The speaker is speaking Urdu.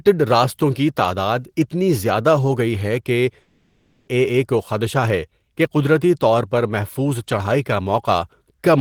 راستوں کی تعداد اتنی زیادہ ہو گئی ہے کہ اے اے کو خدشہ ہے کہ قدرتی طور پر محفوظ چڑھائی کا موقع کم